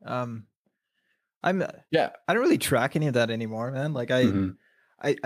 Um, I'm, uh, yeah, I don't really track any of that anymore, man. Like I, mm-hmm. I,